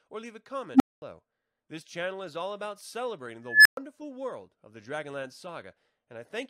or leave a comment below. This channel is all about celebrating the wonderful world of the Dragonlance Saga, and I thank